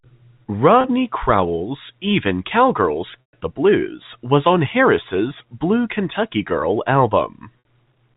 Rodney Crowell's "Even Cowgirls Get the Blues" was on Harris' "Blue Kentucky Girl" album.